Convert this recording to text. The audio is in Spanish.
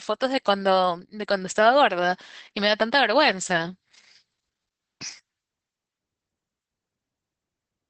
fotos de cuando, de cuando estaba gorda y me da tanta vergüenza.